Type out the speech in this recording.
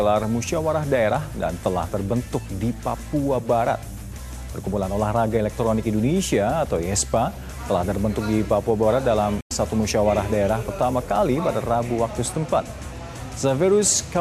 menggelar musyawarah daerah dan telah terbentuk di Papua Barat. Perkumpulan Olahraga Elektronik Indonesia atau ISPA telah terbentuk di Papua Barat dalam satu musyawarah daerah pertama kali pada Rabu waktu setempat. Zaverus